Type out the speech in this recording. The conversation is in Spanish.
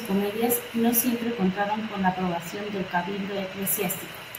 o comedias no siempre contaron con la aprobación del Cabildo eclesiástico.